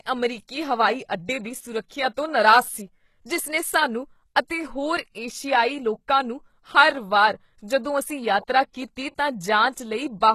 ਅਮਰੀਕੀ ਹਵਾਈ ਅੱਡੇ ਦੀ ਸੁਰੱਖਿਆ ਤੋਂ ਨਾਰਾਜ਼ ਸੀ, ਜਿਸ ਨੇ ਸਾਨੂੰ ਅਤੇ ਹੋਰ ਏਸ਼ੀਆਈ ਲੋਕਾਂ ਨੂੰ ਹਰ ਵਾਰ ਜਦੋਂ ਅਸੀਂ ਯਾਤਰਾ ਕੀਤੀ ਤਾਂ ਜਾਂਚ ਲਈ